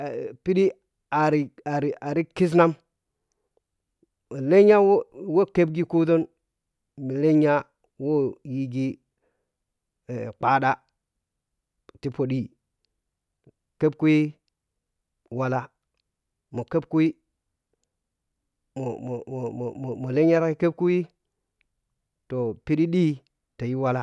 ɓhirɗi ariary ariary ariary kiȝnam lenya wo wo kesppghi kuȝun lenya wo yighi khaɗha ti phoɗi keppkui walla mo keppkui mo-mo-mo-mo-mo lenya ɗagham keppkui toh phiɗi ɗi ta yi wallah